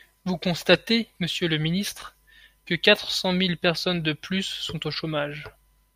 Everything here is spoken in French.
Vous constatez, monsieur le ministre, que quatre cent mille personnes de plus sont au chômage.